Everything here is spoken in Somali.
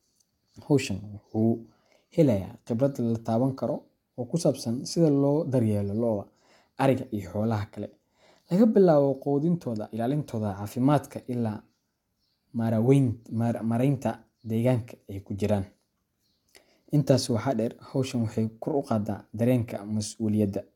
xowshaan uuxelaya qiibrad latawankaro, oo kusabsan sidha lo daryelo looda, ariga iyo xoolaha kale, lagabilawo qudintoda, ilalintoda cafimadka ila mareynta deqanka ay kudaxjiraan, intas waxa deer xowshaan waxay kor ugadaa daryelka masuliyada.